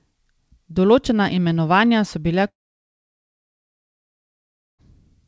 Določena imenovanja so bila